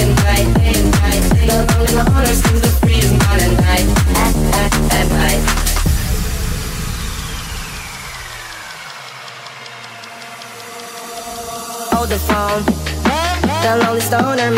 and night The lonely loner through the prism by the night At, at, the phone The lonely stoner,